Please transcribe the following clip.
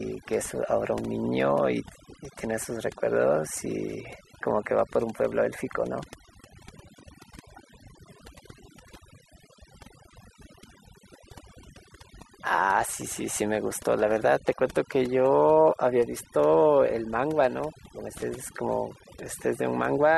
y que es ahora un niño y, y tiene sus recuerdos y como que va por un pueblo élfico, ¿no? Ah, sí, sí, sí, me gustó. La verdad, te cuento que yo había visto el manga, ¿no? Como este es como, este es de un manga